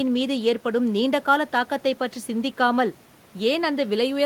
நிதியின்மீது ஏற்படும் நீண்டகால தாக்கத்தை பற்றி சிந்திக்காமல் ஏன் அந்த விலையுயர்ந்த